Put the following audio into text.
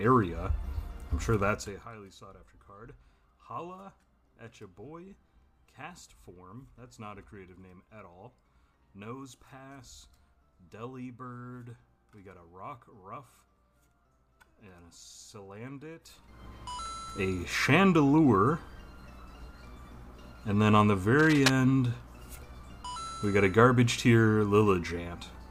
Area. I'm sure that's a highly sought after card. Hala, Etchaboy, Castform, that's not a creative name at all. Nosepass, Deli Bird, we got a Rockruff, and a Salandit, a Chandelure, and then on the very end, we got a garbage tier Lilligant,